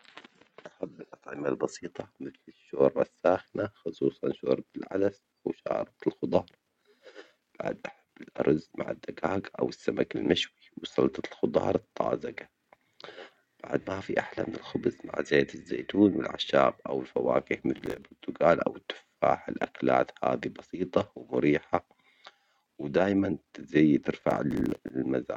أحب الأطعمة البسيطة مثل الشوربة الساخنة، خصوصًا شوربة العدس وشوربة الخضار، بعد، أحب الأرز مع الدجاج أو السمك المشوي، وسلطة الخضار الطازجة، بعد ما في أحلى من الخبز مع زيت الزيتون والأعشاب أو الفواكه مثل البرتقال أو التفاح، الأكلات هذه بسيطة ومريحة ودايمًا تزيد ترفع المزاج.